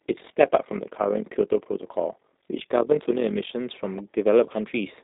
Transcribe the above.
IT is A step up from the current Kyoto protocol which governs only emissions from developed countries